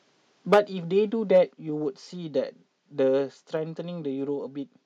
but if they do that you would see that the strengthen the Euro a bit